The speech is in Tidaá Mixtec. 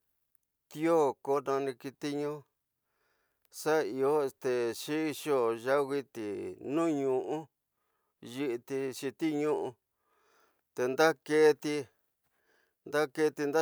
tioko nani kiti nu, xa iyo xixo yawiti nu novu yi’i ti xiti iwu te ndaketi, ndaketi